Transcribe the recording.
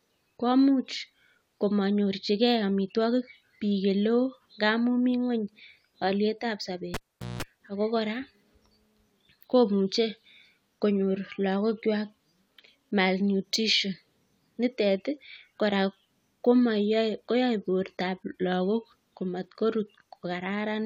komuch komanyorjige amitwogik biik ele oo ngamun mi ngweny olyet ab sobenywan ago kora komuche konyor lagokywak malnutrition nitet kora koyae bortab lagok komatkorut ko kararanit.